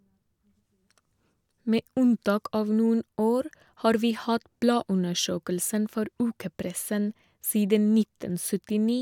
Med unntak av noen år har vi hatt bladundersøkelsen for ukepressen siden 1979.